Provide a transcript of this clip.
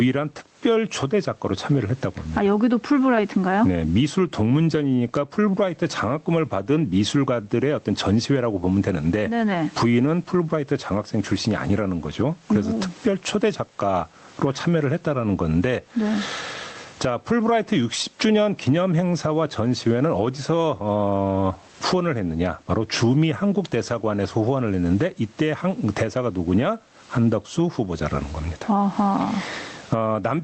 유일한 특별 초대 작가로 참여를 했다고 합니다. 아, 여기도 풀브라이트인가요? 네, 미술 동문전이니까 풀브라이트 장학금을 받은 미술가들의 어떤 전시회라고 보면 되는데 네네. 부인은 풀브라이트 장학생 출신이 아니라는 거죠. 그래서 오. 특별 초대 작가로 참여를 했다라는 건데 네. 자, 풀브라이트 60주년 기념 행사와 전시회는 어디서 어, 후원을 했느냐? 바로 주미 한국 대사관에서 후원을 했는데 이때 한 대사가 누구냐? 한덕수 후보자라는 겁니다. 아하. 어,